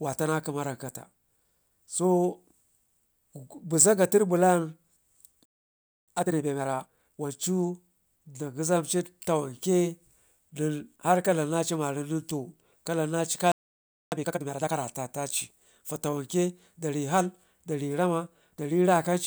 watana gəma rankata so buza gatərbu blan atine be mewara wancu da ngizamcin ta wanke nen har ka dlamnaci marin nen to ka dlamnaci kabe kakkaɗi mi wara da karantataci, fatawanke dari hal dari ramma dari rakanci